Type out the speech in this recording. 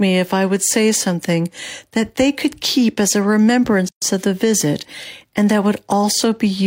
me if I would say something that they could keep as a remembrance of the visit and that would also be